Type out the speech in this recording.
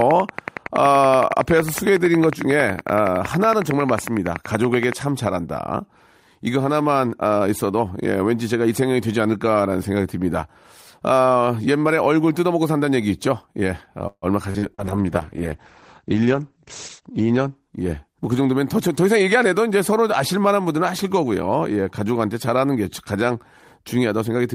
아, 앞에서 소개해드린 것 중에 아, 하나는 정말 맞습니다. 가족에게 참 잘한다. 이거 하나만 아, 있어도 예, 왠지 제가 이 생각이 되지 않을까라는 생각이 듭니다. 아, 옛말에 얼굴 뜯어먹고 산다는 얘기 있죠. 예, 아, 얼마 가지 안 합니다. 예, 1년, 2년, 예, 뭐 그 정도면 더, 더 이상 얘기 안 해도 이제 서로 아실 만한 분들은 아실 거고요. 예, 가족한테 잘하는 게 가장 중요하다고 생각이